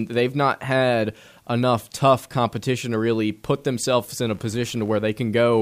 they've not had enough tough competition to really put themselves in a position to where they can go